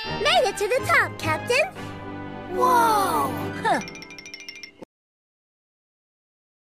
Made it to the top, Captain! Whoa! Huh.